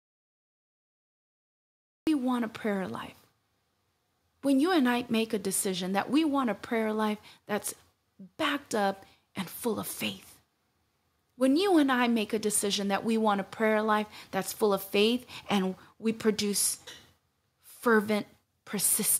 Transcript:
we want a prayer life. When you and I make a decision that we want a prayer life that's backed up and full of faith. When you and I make a decision that we want a prayer life that's full of faith and we produce fervent persistence,